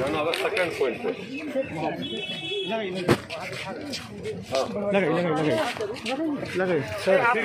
ನಾನು ಅವರ second point लगाइए लगाइए लगाइए लगाइए सर